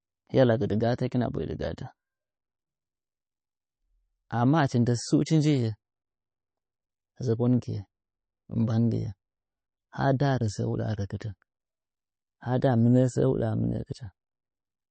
hɨya lakɚ dɨga hatɚ kɨna boye dɨga hatɚ amma achi ndɨ stuchi niye zokongɨye bangiye ha nda rɚ sɚ huɗaa mɨnɚkɨtɚ